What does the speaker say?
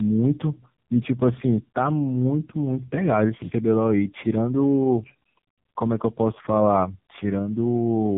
muito e, tipo assim, tá muito, muito pegado esse CBLOL aí. Tirando, como é que eu posso falar? Tirando